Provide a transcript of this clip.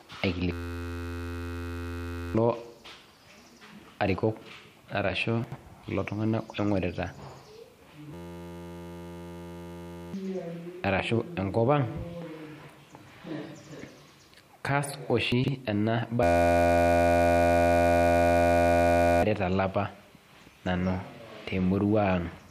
aikilikuanishore kulo tung'anak oing'orita arshuu enkop ang kaas oshi ena baye are tolapa temurua ang